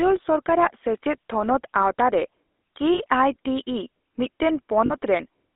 ᱥᱚᱨᱠᱟᱨᱟᱜ ᱥᱮᱪᱮᱫ ᱛᱷᱚᱱᱚᱫ ᱟᱣᱛᱟᱨᱮ ᱠᱮᱹᱟᱭᱹᱴᱤᱹᱤ ᱢᱤᱫᱴᱟᱝ ᱯᱚᱱᱚᱛ ᱨᱮᱱ